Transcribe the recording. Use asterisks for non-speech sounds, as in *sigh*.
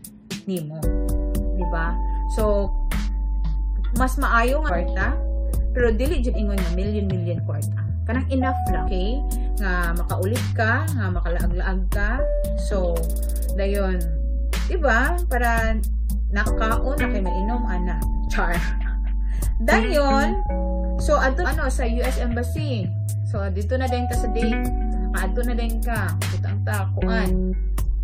nimo. ba? Diba? So, mas maayo nga kwarta, pero dili jud ingon na million-million kwarta. Kanang enough lang, okay? Nga makaulit ka, nga makalaag-laag ka. So, dayon, 'di ba? Para na makaon, na kay mainom ana. Char. *laughs* dayon, So, adto ano, sa US Embassy. So, dito na din ka sa date. Ah, na din ka. Kutang ta, kuan.